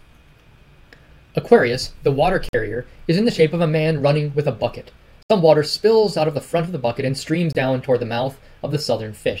Aquarius, the water carrier, is in the shape of a man running with a bucket. Some water spills out of the front of the bucket and streams down toward the mouth of the southern fish.